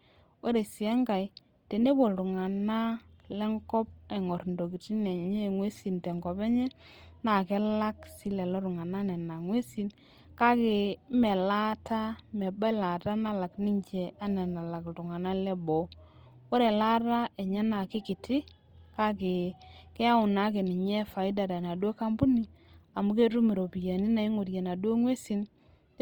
ore sii enkae tenepuoi iltunganak lenkop aingor ntokitin enye nguesi tenkopa enye naa kelak sii lelo tunganak kake meba ekaata nalak ninche anaa enalak iltunganak leboo. ore elaata enye naa kikiti kake keyau naa ake ninye faida tenaduoo kampuni amu ketum iropiyiani naaingorie inaduoo nguesi